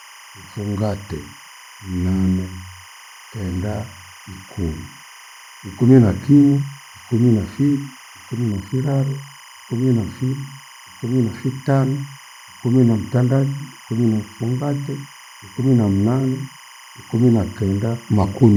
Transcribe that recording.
mfungate, mnane, kenda, ikumi. Ikumi na kimwi, ikumi na fiwi, ikumi na firaru, ikumi na fina, ikumi na fitanu, ikumi na mtandatu, ikumi na mfungate, ikumi na mnane, ikumi na kenda, mkumi